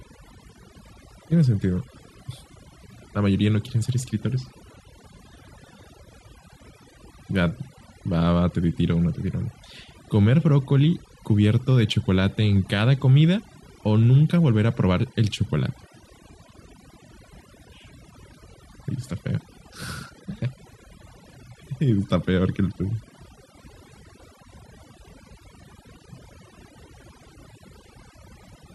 Tiene sentido. La mayoría no quieren ser escritores. Ya, va, va, te tiro uno, te tiro uno. Comer brócoli cubierto de chocolate en cada comida o nunca volver a probar el chocolate. Oye, está feo. Está peor que el tuyo.